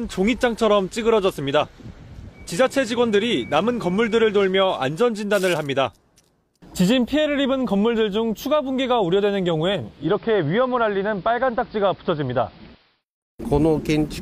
종잇장처럼 찌그러졌습니다. 지자체 직원들이 남은 건물들을 돌며 안전진단을 합니다. 지진 피해를 입은 건물들 중 추가 붕괴가 우려되는 경우엔 이렇게 위험을 알리는 빨간 딱지가 붙여집니다.